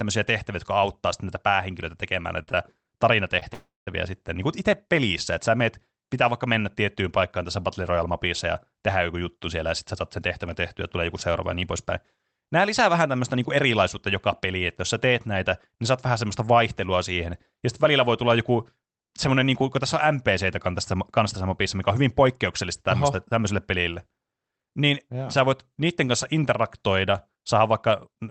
tämmöisiä tehtäviä, jotka auttaa sitten näitä päähenkilöitä tekemään näitä tarinatehtäviä sitten, niin kuin itse pelissä, että sä meet, pitää vaikka mennä tiettyyn paikkaan tässä Battle Royale-mapissa ja tehdä joku juttu siellä, ja sitten sä saat sen tehtävän tehtyä, tulee joku seuraava ja niin poispäin. Nämä lisää vähän tämmöistä niin kuin erilaisuutta joka peliin, että jos sä teet näitä, niin saat vähän semmoista vaihtelua siihen, ja sitten välillä voi tulla joku semmoinen, niin kuin, kun tässä on MPCitä kanssa, kanssa tässä mikä on hyvin poikkeuksellista tämmöiselle pelille, niin Jaa. sä voit niiden kanssa interaktoida, saa vaikka